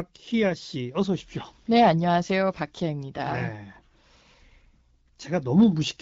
박희아 씨, 어서 오십시오. 네, 안녕하세요. 박희아입니다. 네. 제가 너무 무식해요.